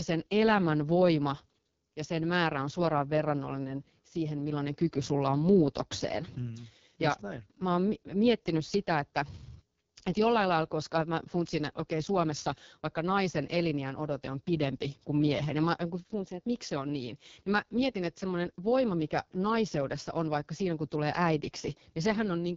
elämän voima ja sen määrä on suoraan verrannollinen siihen, millainen kyky sulla on muutokseen. Mm. Ja näin. mä oon miettinyt sitä, että että jollain lailla, koska mä funtsin, okei Suomessa vaikka naisen eliniän odote on pidempi kuin miehen, ja mä funtsin, että miksi se on niin, niin mä mietin, että semmoinen voima, mikä naiseudessa on vaikka siinä, kun tulee äidiksi, niin sehän on niin,